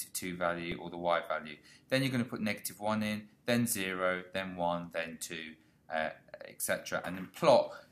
2 value or the y value. Then you're going to put negative 1 in, then 0, then 1, then 2, uh, etc. And then plot